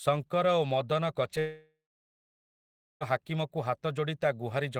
ଶଙ୍କର ଓ ମଦନ କଚେରିକୁ ହାକିମକୁ ହାତଯୋଡ଼ି ତା ଗୁହାରି